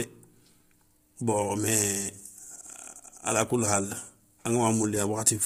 dé, bon mais alakoulihal angama mouli wakhati